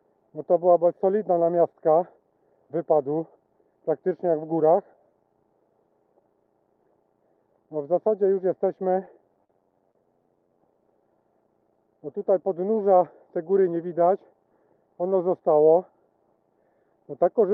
no to byłaby solidna namiastka wypadu, praktycznie jak w górach. No w zasadzie już jesteśmy, no tutaj podnóża te góry nie widać, ono zostało. No ta korzystna